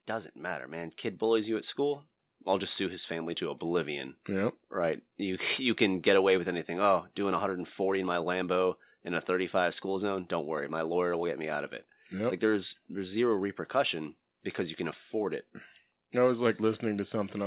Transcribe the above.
doesn't matter, man. Kid bullies you at school, I'll just sue his family to oblivion. Yeah. Right. You you can get away with anything. Oh, doing 140 in my Lambo in a 35 school zone. Don't worry, my lawyer will get me out of it. Yep. Like there's, there's zero repercussion because you can afford it. I was like listening to something on